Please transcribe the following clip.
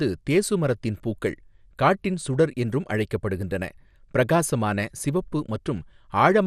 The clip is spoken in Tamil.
தேசு மரத்தின் பூக்கள், காட்டின் சுடர் என்றும் அழைக்கப்படுகின்றன, பிரகாசமான சிவப்பு மற்றும் ஆழமான